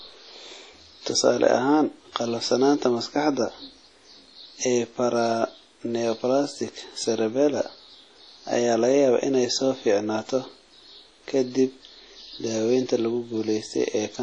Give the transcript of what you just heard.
Tusaale ahaan, qallafsanaanta maskaxda ee 'paraneoplastic cerebellar' ayaa laga yaabaa inay soo fiicnaato ka dib daaweynta lagu guuleystay ee